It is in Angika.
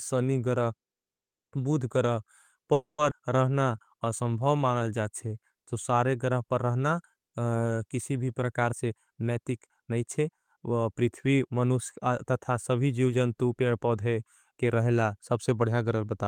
सणी गरह, बुध गरह पर रहना असंभव मानल जाच्छे। तो सारे गरह पर रहना किसी भी परकार से मैतिक नहीं छे। प्रित्वी, मनुस तथा सभी जिव जन्तू, प्यार, पौधे के रहला सबसे बढ़िया गरह